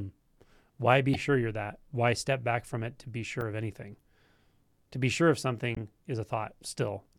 Why be sure you're that? Why step back from it to be sure of anything? To be sure of something is a thought still.